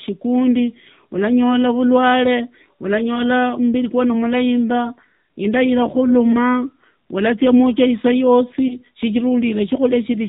shigundu, wanyole, vulwale, ulanyola mbiri gwo nimurai ta, inda irakhuluma, ulazia muchoo isayosli, shichira uvire shikhulia shiri